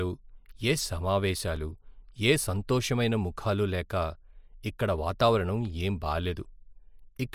ఏ సమావేశాలు, ఏ సంతోషమైన ముఖాలు లేక ఇక్కడి వాతావరణం ఏం బాలేదు.